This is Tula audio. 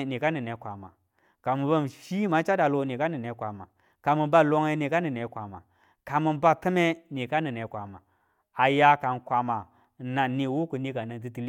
nika nin ne kwama, ka mu bau chi mwan chada longe nika nine kwama, ka mun bau longe nika ninne kwama ka mu bau time ni ka nine kwama a ya ka kwama nan nin wu ki ni ka nam ti tile